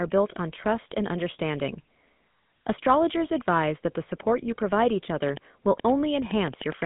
are built on trust and understanding. Astrologers advise that the support you provide each other will only enhance your